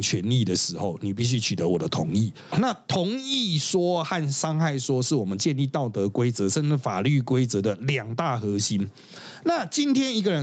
权利的时候，你必须取得我的同意。那同意说和伤害说是我们建立道德规则甚至法律规则的两大核心。那今天一个人